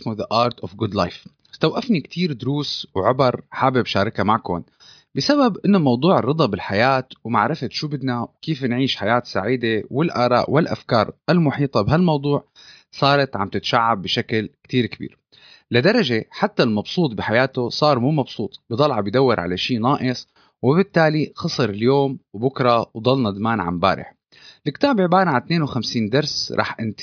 اسمه The Art of Good Life استوقفني كتير دروس وعبر حابب شاركها معكم بسبب انه موضوع الرضا بالحياة ومعرفة شو بدنا وكيف نعيش حياة سعيدة والآراء والأفكار المحيطة بهالموضوع صارت عم تتشعب بشكل كتير كبير لدرجة حتى المبسوط بحياته صار مو مبسوط بضل عم يدور على شيء ناقص وبالتالي خسر اليوم وبكرة وضل ندمان عن بارح الكتاب عبارة عن 52 درس راح